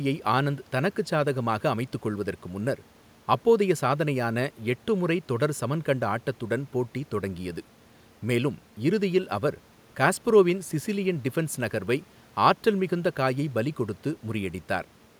ஆனந்த் தனக்குச் சாதகமாக அமைத்துக் கொள்வதற்கு முன்னர் அப்போதைய சாதனையான எட்டு முறை தொடர் சமன் கண்ட ஆட்டத்துடன் போட்டி தொடங்கியது, மேலும் இறுதியில் அவர் காஸ்பரோவின் சிசிலியன் டிஃபென்ஸ் நகர்வை ஆற்றல் மிகுந்த காயைப் பலி கொடுத்து முறியடித்தார்.